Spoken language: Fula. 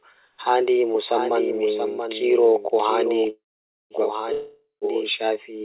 waɗude nder teeriiɗe, ndee ngal o waɗataa waɗi ngam nde ina ɗofngo waɗude cuuraande e dow leñol e baajo.